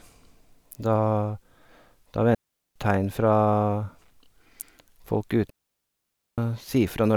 da Da tegn fra folket skal si fra når